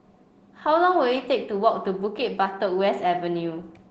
how long will it take to walk to Bukit Batok West Avenue